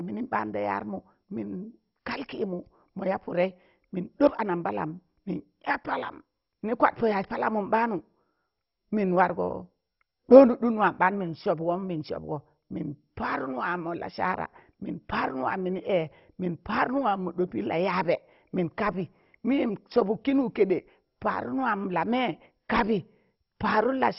mịnịm ɓaan da yar mụ mịn kal kịịmụ, mọ ya pụdeị min ɗọp anam palam, mịn ya palam mịnị kwa pọ yaz palamụm baanụ mịn wargọ ɗọnụdụm wan ɓaan mịn sọpgọ, min sọpgọ mịn padụn wa mọ la saara min padụn wam minị, ee mịn padụn wam mọ ɗọpị la yaabe mịn kabị mịyem sọbụk kịnwụ kede padụn la me kabị padụm la